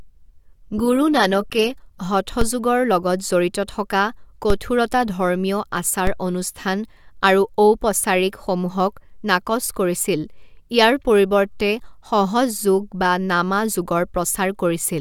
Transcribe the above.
গুৰু নানকে হঠ যোগৰ লগত জড়িত থকা কঠোৰতা ধৰ্মীয় আচাৰ অনুষ্ঠান আৰু ঔপচাৰিক সমূহক নাকচ কৰিছিল ইয়াৰ পৰিৱৰ্তে সহজ যোগ বা নামা যোগৰ প্ৰচাৰ কৰিছিল।